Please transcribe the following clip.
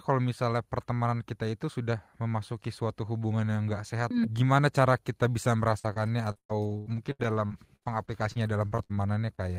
kalau misalnya pertemanan kita itu sudah memasuki suatu hubungan yang nggak sehat? Hmm. Gimana cara kita bisa merasakannya atau mungkin dalam pengaplikasinya dalam pertemanannya kayak